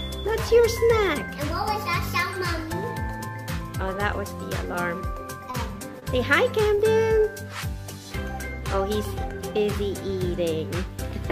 That's your snack. And what was that sound, Mommy? Oh, that was the alarm. Um, Say hi, Camden. Oh, he's busy eating.